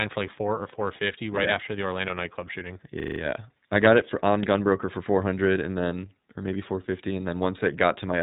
for like four or four fifty right after the Orlando nightclub shooting. Yeah, I got it for on Gunbroker for four hundred, and then or maybe 450 and then once it got to my